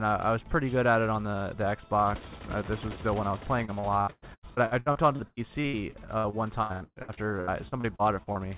and I, I, was pretty good at it on the, the Xbox. Uh, this was still when I was playing them a lot. But I, jumped onto the PC uh, one time after I, uh, somebody bought it for me